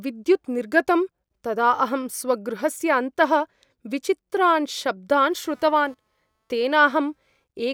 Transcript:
विद्युत् निर्गतम्, तदा अहं स्वगृहस्य अन्तः विचित्रान् शब्दान् श्रुतवान्, तेनाहं